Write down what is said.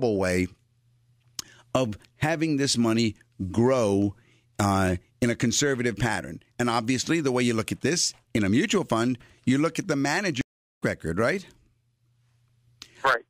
way of having this money grow uh, in a conservative pattern. And obviously, the way you look at this in a mutual fund, you look at the manager's record, right? Right.